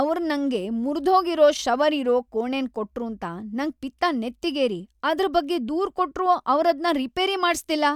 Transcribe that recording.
ಅವ್ರ್ ನಂಗೆ ಮುರ್ದ್ಹೋಗಿರೋ ಶವರ್ ಇರೋ ಕೋಣೆನ್ ಕೊಟ್ರೂಂತ ನಂಗ್‌ ಪಿತ್ತ ನೆತ್ತಿಗೇರಿ ಅದ್ರ್‌ ಬಗ್ಗೆ ದೂರ್‌ ಕೊಟ್ರೂ ಅವ್ರದ್ನ ರಿಪೇರಿ ಮಾಡಿಸ್ತಿಲ್ಲ.